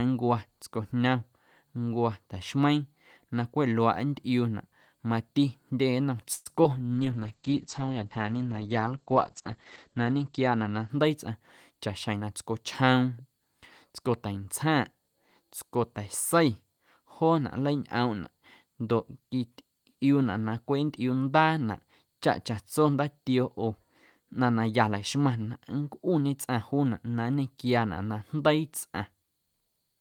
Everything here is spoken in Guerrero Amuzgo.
nncwa tscojñom, nncwa ta̱xmeiiⁿ na cweꞌ luaaꞌ nntꞌiuunaꞌ mati jndye nnom tsco niom naquiiꞌ tsjoomyâ ñjaaⁿñe na ya nlcwaꞌ tsꞌaⁿ na nñequiaanaꞌ najndeii tsꞌaⁿ chaꞌxjeⁿ na tscochjoom, tscota̱ntsjaⁿꞌ, tscota̱sei joonaꞌ nleiñꞌoomꞌnaꞌ ndoꞌ quitꞌiuunaꞌ na cweꞌ nntꞌiuundaanaꞌ chaꞌ chaꞌtso ndaatioo oo ꞌnaⁿ na ya laxmaⁿnaꞌ nncꞌuñe tsꞌaⁿ juunaꞌ na nñequiaanaꞌ na jndeii tsꞌaⁿ.